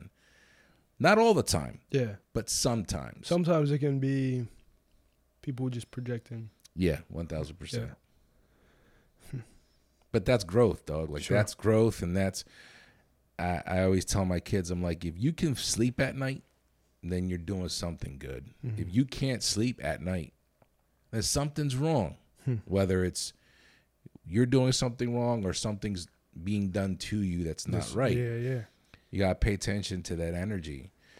Not all the time. Yeah. But sometimes. Sometimes it can be people just projecting. Yeah, one thousand percent. But that's growth, dog. Like sure. that's growth, and that's. I, I always tell my kids, I'm like, if you can sleep at night, then you're doing something good. Mm-hmm. If you can't sleep at night, then something's wrong. Hmm. Whether it's you're doing something wrong or something's being done to you that's not this, right. Yeah, yeah you gotta pay attention to that energy,